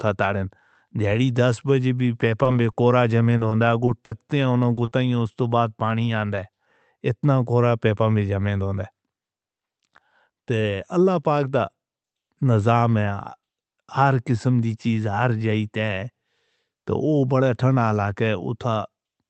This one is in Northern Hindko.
تارے گھڑی ۱۰ بجے بھی پیپم کورا زمین ہوندا کو ٹھٹھکدے نیں۔ اُن کو تو بات پانی آ دے، اِتنا کورا پیپم۔ تے اللہ پاک دا نظام، ہر قسم دی چیز ہر جائی تے۔ تو اوہ بڑا ٹھنڈا کہ اُٹھا،